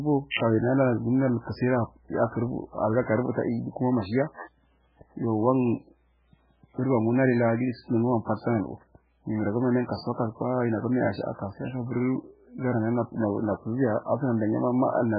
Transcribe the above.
kango kawe narega nasera yakubo akurba nasha ya iyo wan urbu rongo nari supulin. na mpaduse en wurego maragu ndelun. kasugu ka ani nafshi akasi purr zar nakusi sewa asna ma nalu